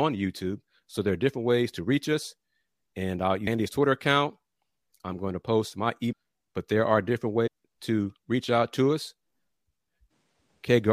on YouTube. So there are different ways to reach us. And uh, you Andy's Twitter account. I'm going to post my email But there are different ways to reach out to us. K